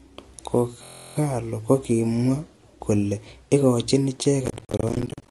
K ogalo kokimwa kole ikochin icheket boroindo.ak